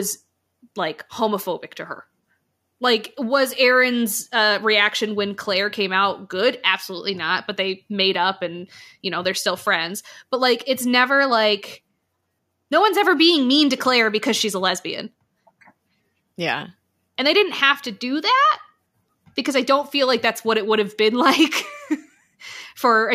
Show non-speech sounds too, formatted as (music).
was like homophobic to her. Like, was Erin's uh, reaction when Clare came out good? Absolutely not. But they made up and, you know, they're still friends. But like, it's never like, no one's ever being mean to Clare because she's a lesbian. Yeah. And they didn't have to do that because I don't feel like that's what it would have been (laughs) like for a